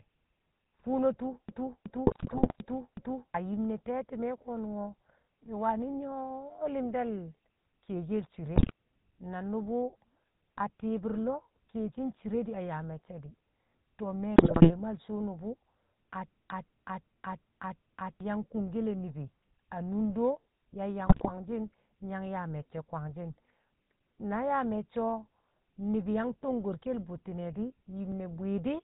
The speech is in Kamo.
funotu yim ni̱ tete̱mi̱ ko̱nṵungo̱ me̱ wani nyo̱ li̱mdal kiyekel cire na nṵbṵ a ti̱i̱bi̱r lo̱o̱ kiyeshin cire di̱ a yaa me̱cce̱ di̱ to me̱ nyo̱ li̱mal sṵṵ nṵbṵ attin yang kunkel nibi a nundo yang yang kwangshi̱n nyi yang yaa me̱cce̱ kwangshi̱n, na yaa me̱cce̱ o̱ ni̱bi̱ yang tongkorke̱l bṵtti̱ne̱ di̱ yim ne bwi̱i̱di̱